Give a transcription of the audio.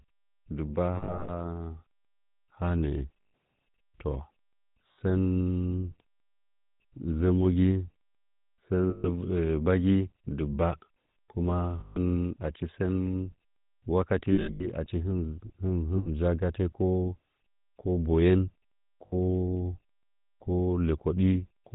dɨggba a anɚɚ to sɚn nzɚ nogi sɚn bagi diggbi kuma hɨn achi sɚn wakati ndagi achi dz hin nja gatɚ ko boye njin ko lekoɗi ko